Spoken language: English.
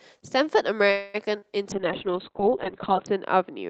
Stamford American International School and Carlton Avenue